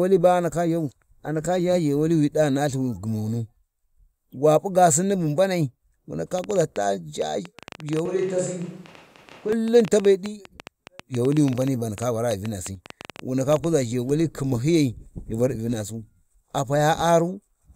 zhewali ba a ndaka ɗau, a ndaka ʒha ʒhewali nalthi wi gyumunu, wa p’i ga Sinni bu mbanai, wu ndaka kuʒa ta ʒha ʒhewali fasi, kullum tabe ɗi ʒhewali hesitation ndaka Vara ghiɗi Vinasi. Wu ndaka kuʒa ʒhewali khinahyiyaici Vari ghiɗi Vinasu, a paya aru,